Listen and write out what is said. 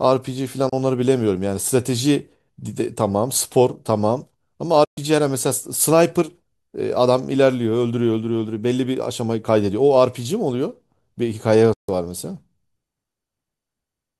RPG falan onları bilemiyorum. Yani strateji de- tamam, spor tamam. Ama RPG her mesela sniper e, adam ilerliyor, öldürüyor, öldürüyor, öldürüyor. Belli bir aşamayı kaydediyor. O RPG mi oluyor? Bir hikayesi var mesela.